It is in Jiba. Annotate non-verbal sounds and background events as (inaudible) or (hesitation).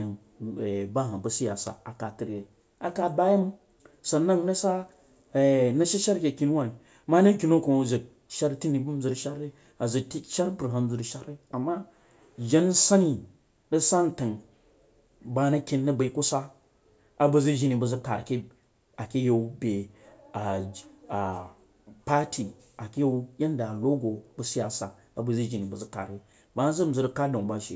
(hesitation) bu siyasa a kad təri re a kad bu yei mang. Sanan nrag sa (hesitation) nras shad sha kee kini weh ri more kinau koh a zəg sher tinibu izag shad re a zag shor mpar hah n zag rag shar re. Ama jena nsuhnu rəg sun təng bama ra ken rag kei kusa abfag zəg jini basdy keke ake yaube zag jini basdy keke ake yaube (hesitation) party ake yau yenda nɗu arho bu siysa abəg zasjini bas dag kad yei bag ma za naz kad dau bashe